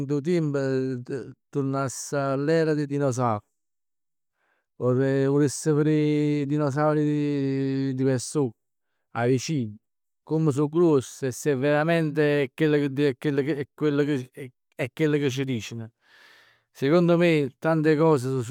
'o tiemp, t- turnass a l'era d' 'e dinosauri. Vorrei, vuless verè 'e dinosauri di persona, 'a vicino. Comm so gruoss e si è verament è chell che, è chell che, è quello che, è chell che ci dicen. Secondo me tante cose